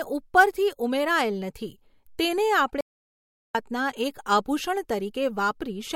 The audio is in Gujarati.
ઉ૫રથી ઉમેરાયેલ નથી તેને આપણે જાતના એક આભુષણ તરીકે વાપરી